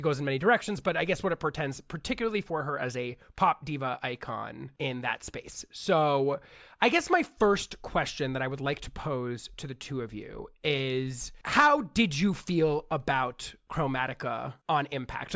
goes in many directions, but I guess what it portends, particularly for her as a pop diva icon in that space. So, I guess my first question that I would like to pose to the two of you is how did you feel about Chromatica on Impact?